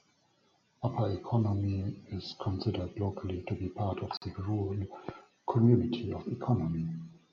Upper Economy is considered locally to be part of the rural community of Economy.